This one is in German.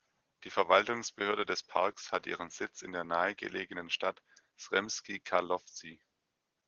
Die Verwaltungsbehörde des Parks hat ihren Sitz in der nahe gelegenen Stadt Sremski Karlovci.